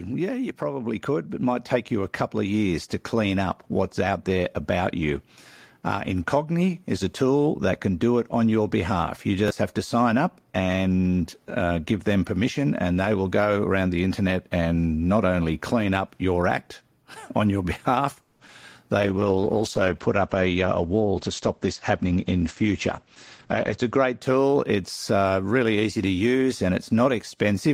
yeah, you probably could, but it might take you a couple of years to clean up what's out there about you. Uh, Incogni is a tool that can do it on your behalf. You just have to sign up and uh, give them permission, and they will go around the internet and not only clean up your act, on your behalf. They will also put up a, uh, a wall to stop this happening in future. Uh, it's a great tool. It's uh, really easy to use and it's not expensive.